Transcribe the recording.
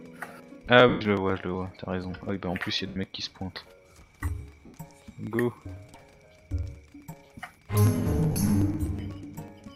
ah je le vois, je le vois, t'as raison. Ah oui, bah en plus, il y a mecs qui se pointent. Go!